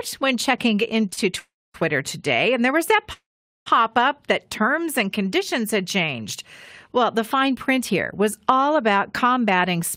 when checking into Twitter today? And there was that pop up that terms and conditions had changed. Well, the fine print here was all about combating